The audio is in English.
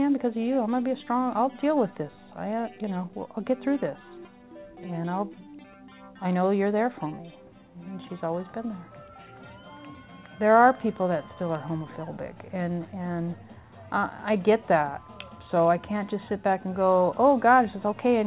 am because of you. I'm going to be a strong. I'll deal with this. I, uh, you know, I'll get through this. And I'll, I know you're there for me. And she's always been there. There are people that still are homophobic, and, and I, I get that. So I can't just sit back and go, oh gosh, it's okay in